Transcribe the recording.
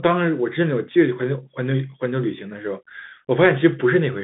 当时我真的有机会去环球环球环球旅行的时候，我发现其实不是那回